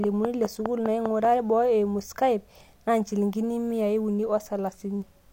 oormalimuni lesukuul naing'ua boo eimu skype naa nchilingini miai uni, osalasini